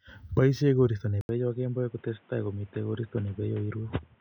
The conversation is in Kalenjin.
Poishe koristo ne peyo kemboi kutestai komitei koristo ne peiyo irue